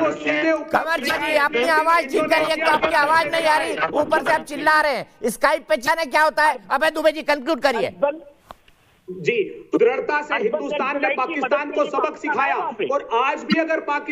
वो सीधे कमर बाजी अपनी आवाज ठीक करिए आपकी आवाज नहीं आ रही ऊपर से आप चिल्ला रहे हैं स्काइप पे पता नहीं क्या होता है अब दुबे जी कंक्लूड करिए जी दृढ़ता से हिंदुस्तान ने पाकिस्तान को सबक सिखाया और आज भी अगर